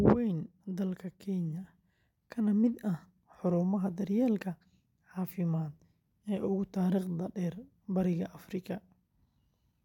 weyn dalka Kenya kana mid ah xarumaha daryeelka caafimaad ee ugu taariikhda dheer Bariga Afrika,